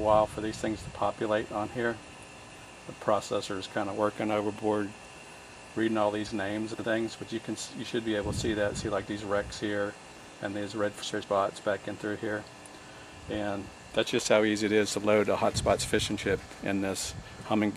while for these things to populate on here. The processor is kind of working overboard, reading all these names and things, but you can you should be able to see that, see like these wrecks here and these redfish spots back in through here. And that's just how easy it is to load a Hotspots fishing chip in this Humminbird